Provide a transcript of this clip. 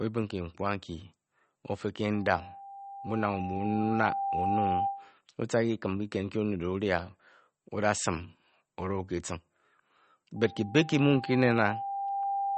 o-yip ng kiimkpu ankji o-fe kiindam nkyi nang omu o-na oonung o-ca ke kyikum kyikit nkyi o net oon a. o-dasim o-roo ke ecing nke kyibi kyi-mu neen a